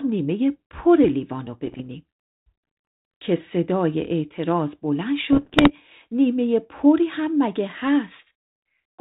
نیمه پر لیوانو ببینیم که صدای اعتراض بلند شد که نیمه پری هم مگه هست